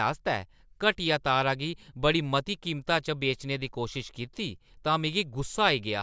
आस्तै घटिया तारा गी बड़ी मती कीमता च बेचने दी कोशश कीती तां मिगी गुस्सा आई गेआ